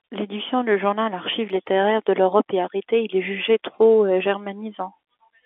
L’édition du journal Archives littéraires de l’Europe est arrêtée, il est jugé trop germanisant.